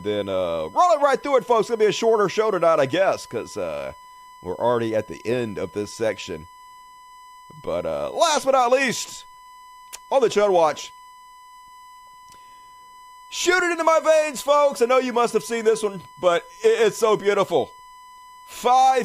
then uh, roll it right through it, folks. It'll be a shorter show tonight, I guess, because uh, we're already at the end of this section. But uh, last but not least, on the Chud Watch, Shoot it into my veins, folks. I know you must have seen this one, but it's so beautiful. Five